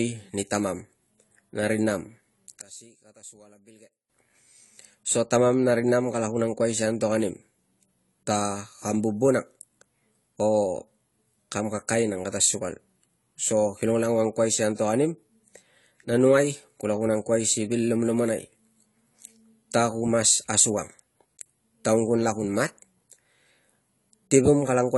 ani tamam na ri nam ta si kata sukal a bil ke. So tamam na ri nam kala kun angkuai si antok anim ta kam vubu nang o kam kakai nang kata sukal. So kilong lau angkuai si antok anim na nungai kula kun angkuai si vil lomlomonai ta ku mas asuang, taun kunla kun mat tivum kala angkuai